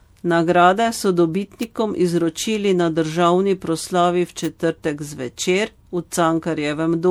Nagrade so dobitnikom izročili na državni proslavi v četrtek zvečer v Cankarjevem